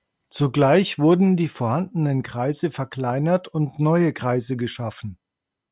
Zugleich wurden die vorhandenen Kreise verkleinert und neue Kreise geschaffen.